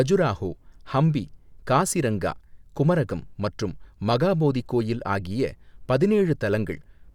கஜுராஹோ, ஹம்பி, காசிரங்கா, குமரகம் மற்றும் மகாபோதி கோயில் ஆகிய பதினேழு தலங்கள்